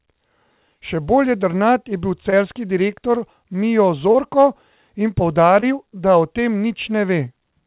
Še bolj jedrnat je bil celjski direktor Mijo Zorko in poudaril, da o tem nič ne ve.